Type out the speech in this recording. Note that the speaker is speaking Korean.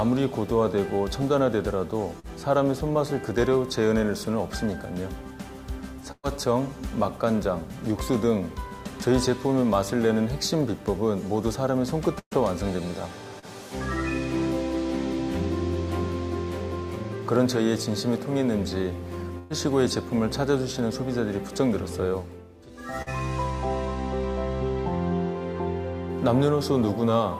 아무리 고도화되고 첨단화되더라도 사람의 손맛을 그대로 재현해낼 수는 없으니까요. 사과청, 맛간장, 육수 등 저희 제품의 맛을 내는 핵심 비법은 모두 사람의 손끝에서 완성됩니다. 그런 저희의 진심이 통했는지 프레시고의 제품을 찾아주시는 소비자들이 부쩍 늘었어요. 남녀노소 누구나